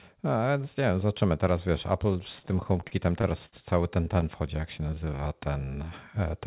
No, więc nie wiem, zobaczymy. Teraz wiesz, Apple z tym HomeKitem teraz cały ten ten wchodzi, jak się nazywa ten, e, to